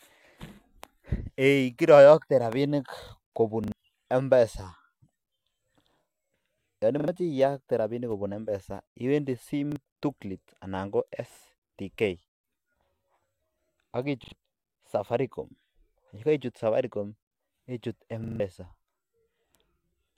Iwendii sim tool kit anan ko STK akichut safaricom akichut mpesa